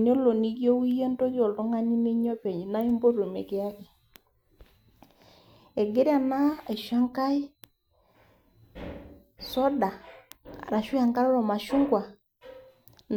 teniko niyieu iyie entoki ninyia, naa impotu mikiyakini. egira ena aisho enkae, soda arashu enkare oormashungua